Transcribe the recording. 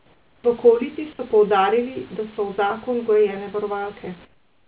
V koaliciji so poudarili, da so v zakon vgrajene varovalke.